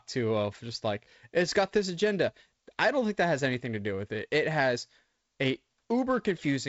to of just like, it's got this agenda. I don't think that has anything to do with it. It has a uber confusing